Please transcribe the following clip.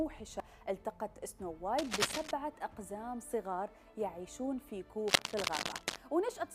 الموحشة التقت سنو وايت بسبعة أقزام صغار يعيشون في كوخ في الغابة ونشأت